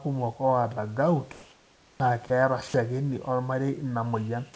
kumok oata "gout" na keeta shakeni olmarei ina moyian.